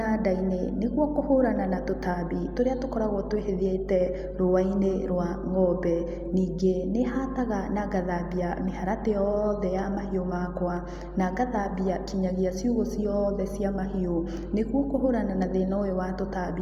mũnandainĩ nĩguo kũhũrana na tũtambi tũrĩa tũkoragwo twĩhithĩte rũa-inĩ rwa ng'ombe ningĩ nĩhataga na ngathambia mĩharatĩ yothe ya mahiũ makwa na ngathabia nginyagia ciugũ ciothe cia mahiũ nĩguo kũhũrana na thĩna ũyũ wa tũtambi